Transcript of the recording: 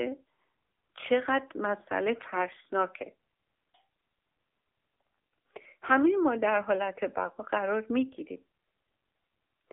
چقدر مسئله ترسناکه همه ما در حالت بقا قرار میگیریم